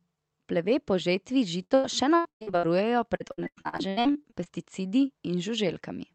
Pleve po žetvi žito še naprej varujejo pred onesnaženjem, pesticidi in žuželkami.